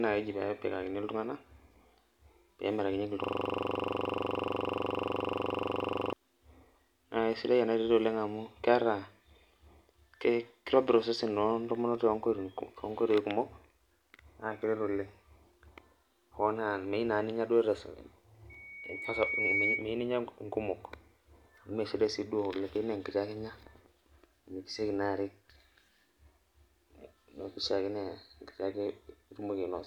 naa keji pee emirakinyieki ,naa keisidai ena toki amau kitobir iseseni loontomok toonkoitoi kumok keret oleng, naa meyiou naa ninya nkumok amu mesidai siduo oleng ,keyieu naa enkiti ake inya amu ekisieki naa arik neeku keyieu naa enkiti ake itumoki ainosa.